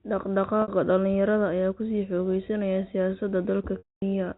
Dhaqdhaqaaqa dhalinyarada ayaa ku sii xoogeysanaya siyaasada dalka Kenya.